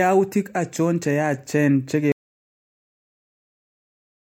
Yautik achon cheyachen chekekose